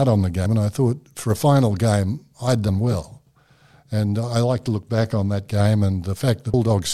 on the game, and I thought for a final game, I'd done well. And I like to look back on that game, and the fact that Bulldogs